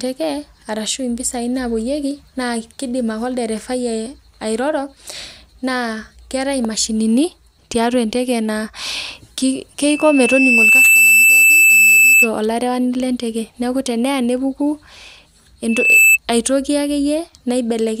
enteke arashu impisai napoyieki, naa kidim ake olderefai airoro, naa keetae imashinini tiatua enteke naa kiko metoning'o irkastomani pookin enajito olarewani lenteke. Neeku teneya nepuku aitoki akeyie, naibelekenye